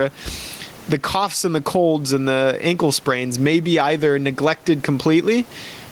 the coughs and the colds and the ankle sprains may be either neglected completely,